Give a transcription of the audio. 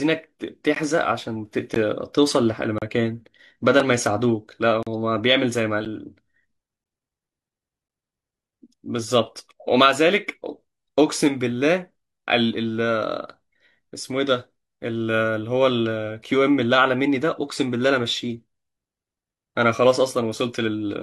عايزينك ت- تحزق عشان ت- ت- توصل لح- لمكان بدل ما يساعدوك لا هو بيعمل زي ما ال- بالظبط ومع ذلك اقسم بالله ال ال اسمه ايه ده ال- اللي هو الكيو ام اللي اعلى مني ده اقسم بالله انا ماشيه انا خلاص اصلا وصلت للسي